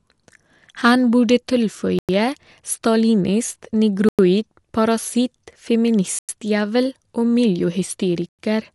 Han burde tilføye "stalinist", "negroid", "parasitt", "feministjævel" og "miljøhysteriker".